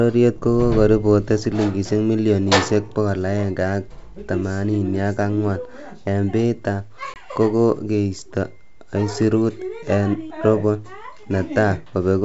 Bororiet ko kakoripoten silingisiek milionisiek 184 en baita kokokeisto aisirut, en robo neta kobegu